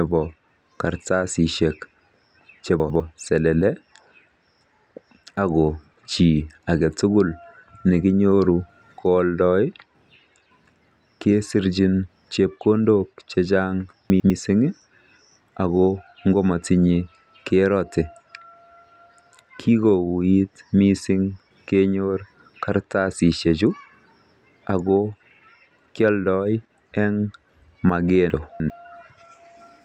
nepo kartasishek chepo selele ako chi aketugul nekinyoru koaldoi kesirchin chepkondok chechang mising ako nkomatinye kerote. Kikouit mising kenyor kartasishechu ako kialdoi eng magendo.